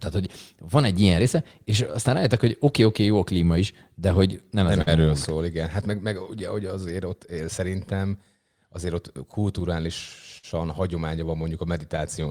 Tehát, hogy van egy ilyen része, és aztán rájöttek, hogy oké, okay, oké, okay, jó a klíma is, de hogy nem ez Nem erről múlik. szól, igen. Hát meg, meg ugye, hogy azért ott eh, szerintem azért ott kulturálisan hagyománya van mondjuk a meditációnak,